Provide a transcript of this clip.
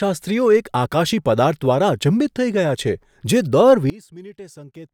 ખગોળશાસ્ત્રીઓ એક આકાશી પદાર્થ દ્વારા અચંબિત થઈ ગયા છે, જે દર વીસ મિનિટે સંકેત